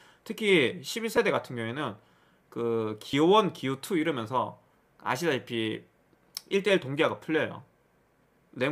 특히 11세대 같은 경우에는 그 기호1, 기호2 이러면서 아시다시피 1대1 동기화가 풀려요. 램